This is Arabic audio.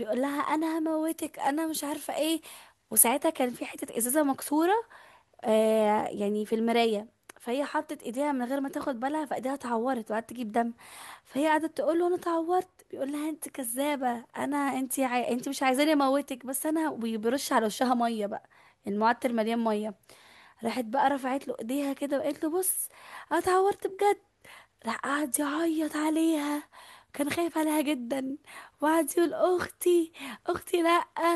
بيقول لها انا هموتك انا مش عارفة ايه وساعتها كان في حتة ازازة مكسورة آه يعني في المراية فهي حطت ايديها من غير ما تاخد بالها فايديها اتعورت وقعدت تجيب دم فهي قعدت تقول له انا اتعورت بيقول لها انت كذابة انا انت عاي... انت مش عايزاني اموتك بس انا وبيرش على وشها مية بقى المعتر مليان مية راحت بقى رفعت له ايديها كده وقالت له بص انا اتعورت بجد راح قعد يعيط عليها كان خايف عليها جدا وقعد يقول اختي اختي لا